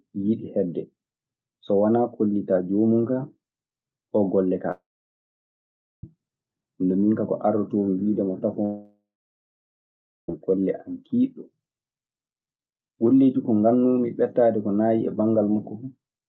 yiɗi hedde sowanaa kollitaa joomum kaa, oo golle kaa Nenno ko ardotoomi wiidemo tafon yo golle am kiiɗo. Golleeji ko nganoomi e ɓettaade ko naayii e banngal mokko fuu